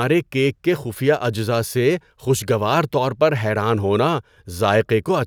cake کے خفیہ اجزا سے خوشگوار طور پر حیران ہونا ذائقے کو